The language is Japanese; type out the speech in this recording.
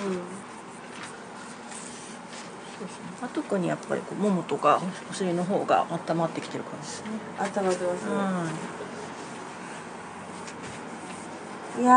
そうですね、あ特にやっぱりこうももとかお尻の方が温まってきてる感じですね。温まってますね。うん、い